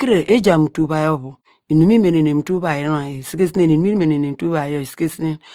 kiri eja mu utu uvai ovu, inum nu mi menene mu utu uvai na yaw isike sinen, imum mu minene mu utu uvai na isike sinen